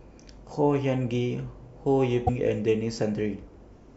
Khor Ean Ghee Ho Yee Ping and Denis Santry